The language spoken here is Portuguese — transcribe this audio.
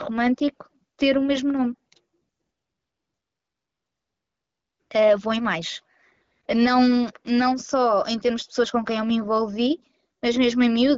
romântico, ter o mesmo nome. Eh, vou em mais. Não, não só em termos de pessoas com quem eu me envolvi, mas mesmo em miúda